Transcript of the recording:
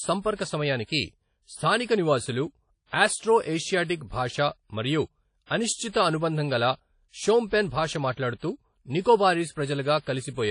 సంపర్క సమయానికి, స్థానిక నివాసులు ఆస్ట్రో ఏషియాటిక్ భాష మరియు అనిశ్చిత అనుబంధంగల షోమ్పెన్ భాష మాట్లాడుతూ నికోబారీస్ ప్రజలగా కలిసిపోయారు.